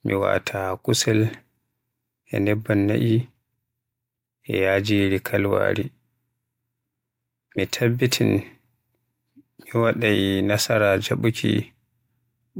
mi waata kusel e nebban na'e e yajiri kalwaari. Mi tabbitin mi wadday nasara jaaɓuki